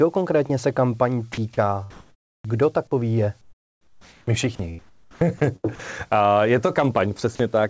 Čeho konkrétně se kampaň týká? Kdo takový je? My všichni. je to kampaň, přesně tak.